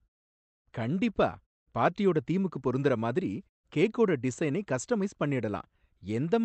கண்டிப்பா! பார்ட்டியோட தீமுக்குப் பொருந்துற மாதிரி கேக்கோட டிசைனை கஸ்டமைஸ் பண்ணிடலாம், எந்த